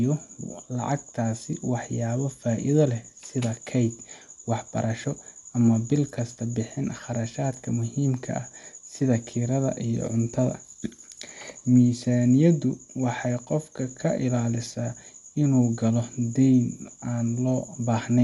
lacagtaas waxyaabo faa’iido leh sida keyd, waxbarasho, ama bil kasta bixin kharashaadka muhiimka ah sida kirada iyo cuntada. Miisaaniyaddu waxay qofka ka ilaalisaa inuu galo deyn aan loo baahnayn,